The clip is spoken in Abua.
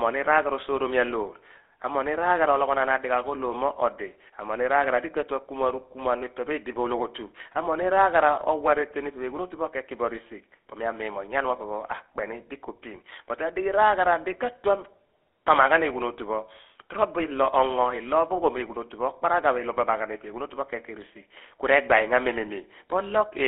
amoogh ni raaghara osooremialoor amooghni raaghara ologhonaan adigh aagh olommo odi ragharah di katue akumuan r'ukumuan pho ipe pho edibo ologhotu amoogh raghara owa areteen pho ipe pho eghuun otu pho ke ki bo risigh po mua miin ni mi onyani pho opo pho akpeni dikopin buy adighi raghara dikatue apamaghan eghum otu pho tro bo ilo ongo ilo pho ghon eghuun otu pho ilo okparagha ophamaghan io eghuun otupho ke ki riisigh kure gbaayaan ghan mee mee meem phọ loọgh